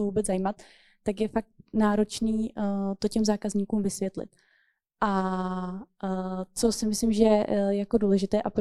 vůbec zajímat, tak je fakt náročný uh, to těm zákazníkům vysvětlit. A uh, co si myslím, že uh, jako důležité a